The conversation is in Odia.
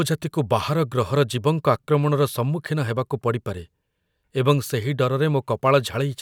ମାନବଜାତିକୁ ବାହାର ଗ୍ରହର ଜୀବଙ୍କ ଆକ୍ରମଣର ସମ୍ମୁଖୀନ ହେବାକୁ ପଡ଼ିପାରେ ଏବଂ ସେହି ଡରରେ ମୋ କପାଳ ଝାଳେଇ